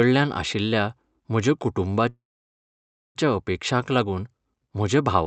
आशिल्ल्या म्हज्या कुटुंबाच्या अपेक्षांक लागून म्हज्या